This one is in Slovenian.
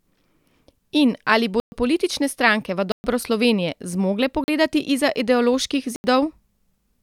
In ali bodo politične stranke v dobro Slovenije zmogle pogledati izza ideoloških zidov?